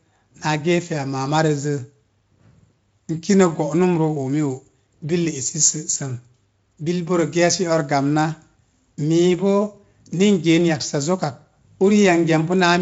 náá gefe a mama rəzzə, n kine go'num roo oi o. Billə esi sə'səm bil bo rə geesi or gamna mii bo ni n geen yaksa zok ak uriyangiya n pu náá